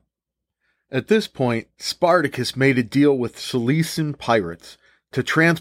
At this point, Spartacus made a deal with Cilician pirates to transport